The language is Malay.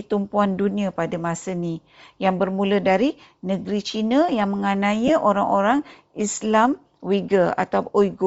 tumpuan dunia pada masa ini yang bermula dari negeri China yang menganiaya orang-orang Islam Uyghur atau Uyghur.